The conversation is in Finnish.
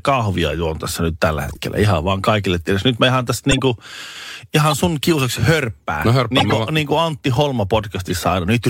kahvia juon tässä nyt tällä hetkellä. Ihan vaan kaikille tiedossa. Nyt me ihan tästä niinku, ihan sun kiusaksi hörppään. No hörppään. Niin kuin, mä... niin kuin Antti Holma podcastissa aina, nyt